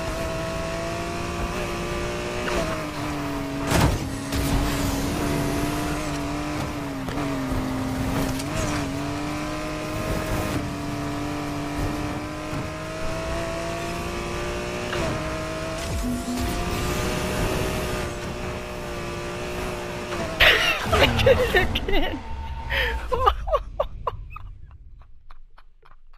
I did it again!